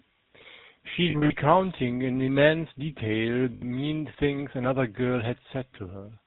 She recounting in immense detail the mean things another girl had said to her.